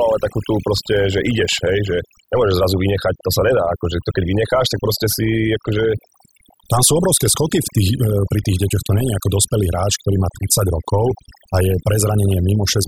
ale takú tú proste, že ideš, hej, že nemôžeš zrazu vynechať, to sa nedá, akože to keď vynecháš, tak proste si akože tam sú obrovské skoky v tých, e, pri tých deťoch. To není ako dospelý hráč, ktorý má 30 rokov a je prezranenie mimo 6